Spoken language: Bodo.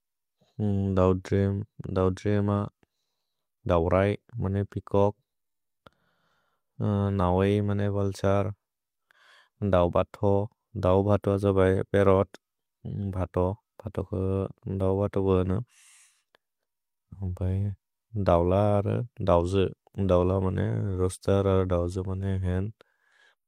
दौद्रिम्, दौरै मने पिकौक्, नौएइ मने बल्छर्। दौबथौ, दौभतौ जबए पेरोत्। भ्हातौ, भातौख, दौभतौ वन। दौलर्, दौजु, दौल मने रोस्तर्, दौजु मने हेन्।